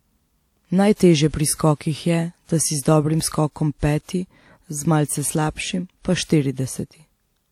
Najtežje pri skokih je, da si z dobrim skokom peti, z malce slabšim pa štirideseti.